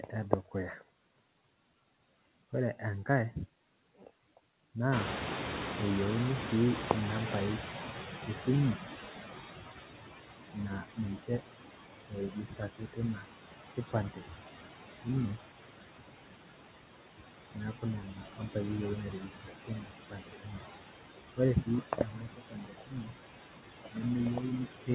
edukuya ore enkae na eyieuni si nambai esimu na ninche tinakipande ino neaku nona ambai eyieuni nairejistaki tinakipande ino ore si enakipande ino nemeyieuni